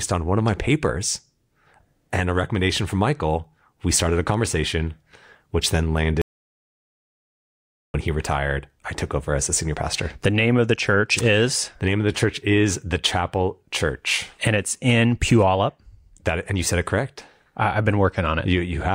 on one of my papers and a recommendation from Michael, we started a conversation, which then landed when he retired. I took over as the senior pastor. The name of the church is? The name of the church is the Chapel Church. And it's in Puyallup. That, and you said it correct. I've been working on it. You, you